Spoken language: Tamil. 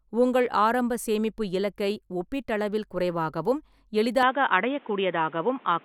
உங்கள் ஆரம்ப சேமிப்பு இலக்கை ஒப்பீட்டளவில் குறைவாகவும் எளிதாக அடையக்கூடியதாகவும்